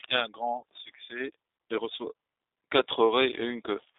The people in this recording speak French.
obtient un grand succès et reçoit quatre oreilles et une queue.